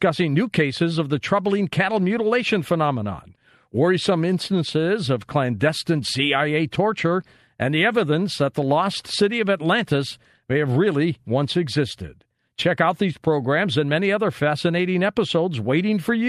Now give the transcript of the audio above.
discussing new cases of the troubling cattle mutilation phenomenon, worrisome instances of clandestine CIA torture, and the evidence that the lost city of Atlantis may have really once existed. Check out these programs and many other fascinating episodes waiting for